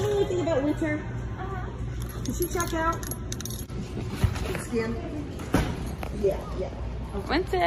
anything about winter? Uh -huh. Did you check out? Skin? Yeah, yeah. Okay.